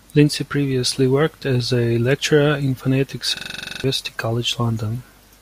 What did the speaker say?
Lindsey previously worked as a lecturer in phonetics University College London.